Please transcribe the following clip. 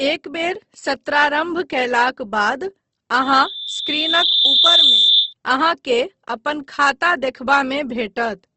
एकबेर सत्रारम्भ कयलाक बाद अहाँ स्क्रीनक ऊपरमे अहाँके अपन खाता देखबामे भेटत।